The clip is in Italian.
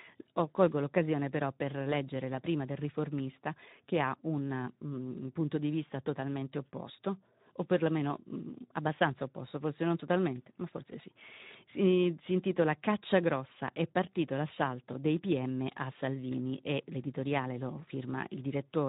O, colgo l'occasione però per leggere la prima del riformista che ha un, un mm, punto di vista totalmente opposto o perlomeno mh, mm, abbastanza opposto, forse non totalmente, ma forse sì. Si, si intitola Caccia grossa, è partito l'assalto dei PM a Salvini e l'editoriale lo firma il direttore